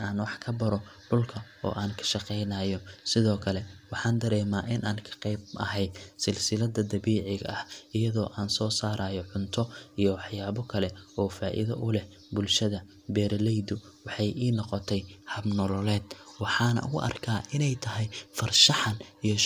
aan wax ka baro dhulka aan ka shaqeynayo. Sidoo kale, waxaan dareemaa in aan qayb ka ahay silsiladda dabiiciga ah, iyadoo aan soo saarayo cunto iyo waxyaabo kale oo faa'iido u leh bulshada. Beeralaydu waxay ii noqotay hab nololeed, waxaana u arkaa inay tahay farshaxan iyo